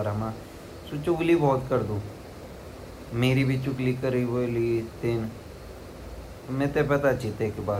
मा कुछ बुरा ब्वाला कुछ अच्छा ब्वाला ता आप भी ता वेगा बारे मा बुराई कन लगया छिन ता आपसे बड़ा पागल कैन वोन्ड़ ता इनी उ भी